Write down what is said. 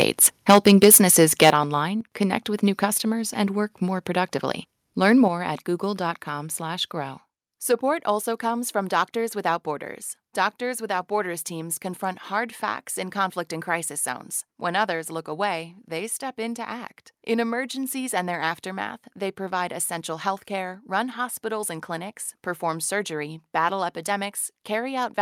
states, helping businesses get online, connect with new customers, and work more productively. Learn more at google.com/grow. Support also comes from Doctors Without Borders Doctors Without Borders teams confront hard facts in conflict and crisis zones. When others look away, they step in to act. In emergencies and their aftermath, they provide essential healthcare, run hospitals and clinics, perform surgery, battle epidemics, carry out